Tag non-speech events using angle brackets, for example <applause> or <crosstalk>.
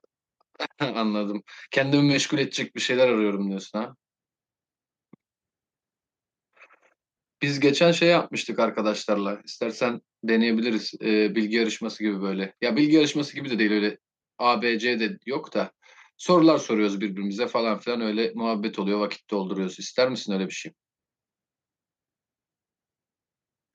<laughs> Anladım. Kendimi meşgul edecek bir şeyler arıyorum diyorsun ha. Biz geçen şey yapmıştık arkadaşlarla. İstersen deneyebiliriz. Ee, bilgi yarışması gibi böyle. Ya bilgi yarışması gibi de değil öyle. A, B, C de yok da. Sorular soruyoruz birbirimize falan filan öyle muhabbet oluyor vakit dolduruyoruz. İster misin öyle bir şey?